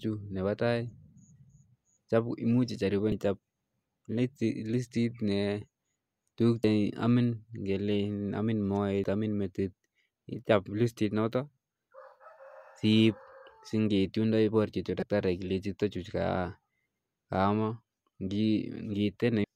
chemuch ijarupen ichap listit ap tukun cheamin neu metit moet singiit yundo iparchi daktari ile ama chu